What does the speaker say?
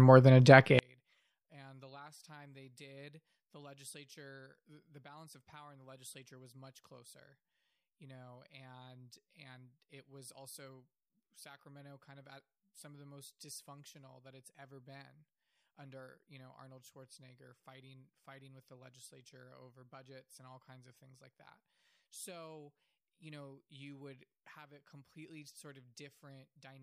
more than a decade. And the last time they did, the legislature, the balance of power in the legislature was much closer, you know, and and it was also Sacramento kind of at some of the most dysfunctional that it's ever been under you know Arnold Schwarzenegger fighting fighting with the legislature over budgets and all kinds of things like that. So you know you would have a completely sort of different